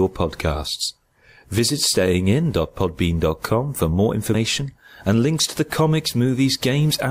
podcasts. Visit stayingin.podbean.com for more information and links to the comics, movies, games,